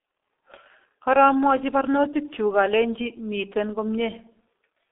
Koromwochi barnotikyuk alenchi mitten komie